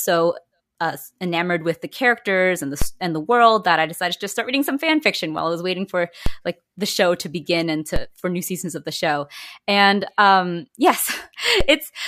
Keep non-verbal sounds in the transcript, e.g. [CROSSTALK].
so uh, enamored with the characters and the and the world that I decided to just start reading some fan fiction while I was waiting for like the show to begin and to for new seasons of the show. And um, [LAUGHS] yes, it's